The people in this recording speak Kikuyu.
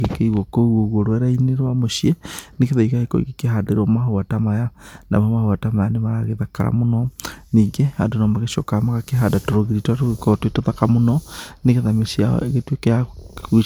igĩkĩigwo kũu ũguo rwere-inĩ rwa mũciĩ, nĩgetha igagĩkorwo ikĩhandĩrwo mahũa ta maya, namo mahũa ta maya nĩmaragĩthakara mũno. Ningĩ, andũ nomagĩcokaga magakĩhanda tũrũgiri ta tũtũ tũgĩkoragwo twĩ tũthaka mũno, nĩgetha mĩciĩ yao ĩgĩtuĩke ya